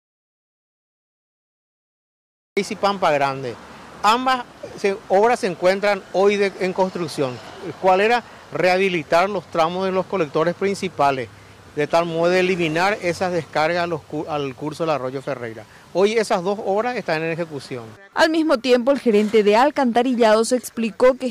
Maíz y Pampa Grande. Ambas obras se encuentran hoy en construcción, el cual era rehabilitar los tramos de los colectores principales de tal modo de eliminar esas descargas al curso del arroyo Ferreira. Hoy esas dos obras están en ejecución. Al mismo tiempo, el gerente de Alcantarillados explicó que